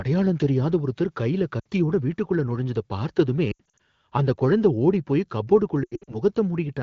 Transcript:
அடையாளம் தெரியாத ஒருத்தர் கைல கத்தியோட வீட்டுக்குள்ள நுழைஞ்சத பார்த்ததுமே அந்தக் குழந்தை ஓடிப் போயி கப்போர்டுக்குள்ள ஏறி முகத்த மூடிக்கிட்டான்